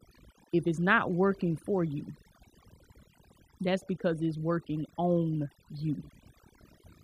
if it's not working for you, that's because it's working on you.